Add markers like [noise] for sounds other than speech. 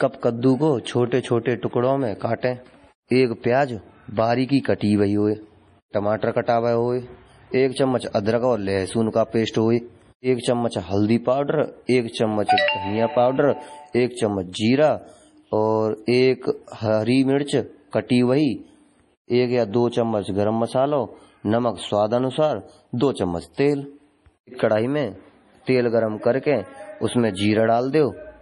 कप कद्दू को छोटे छोटे टुकड़ों में काटे। एक प्याज बारीकी कटी हुई होवे। टमाटर कटा हुआ होवे एक चम्मच अदरक और लहसुन का पेस्ट होये। एक चम्मच हल्दी पाउडर एक चम्मच [noise] जीरा और एक हरी मिर्च कटी हुई। एक या दो चम्मच गरम मसालो। नमक स्वादानुसार दो चम्मच तेल कढ़ाई में गरम करके उसमें जीरा डाल दो।